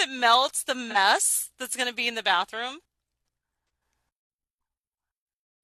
it melts the mess that's going to be in the bathroom?